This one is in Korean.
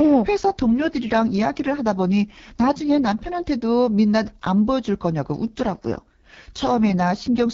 어. 회사 동료들이랑 이야기를 하다 보니 나중에 남편한테도 민낯 안 보여줄 거냐고 웃더라고요. 처음에나 신경